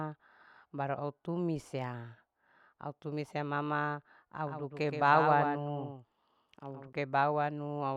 baru au tumis ya. au timus ya mama au duke bawanu. au duke bawanu au